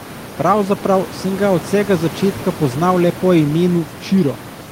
Pravzaprav sem ga od vsega začetka poznal le po imenu Čiro.